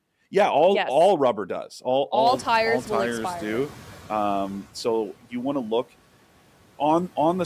Yeah, all yes. all rubber does. All all, all tires, all tires do. Um, so you want to look on on the